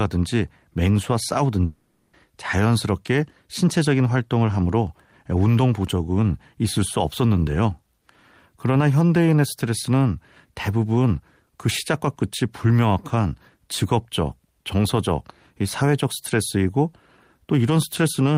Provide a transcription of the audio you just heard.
도망가든지 맹수와 싸우든지 자연스럽게 신체적인 활동을 함으로 운동 부족은 있을 수 없었는데요. 그러나 현대인의 스트레스는 대부분 그 시작과 끝이 불명확한 직업적, 정서적, 사회적 스트레스이고 또 이런 스트레스는